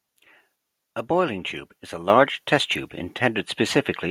A boiling tube is a large test tube intended specifically